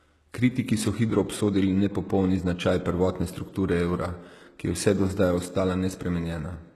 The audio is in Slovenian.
Kritiki so hitro obsodili nepopolni značaj prvotne strukture evra, ki je vse do zdaj ostala nespremenjena.